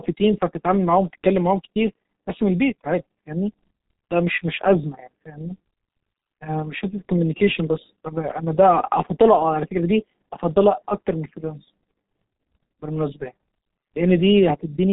في تيم فبتتعامل معاهم بتتكلم معاهم كتير بس من البيت عادي فاهمني ده مش مش ازمه يعني فاهمني آه مش حته كوميونيكيشن بس انا ده افضلها آه، على فكره دي افضلها اكتر من الفريلانس بالمناسبه لان دي هتديني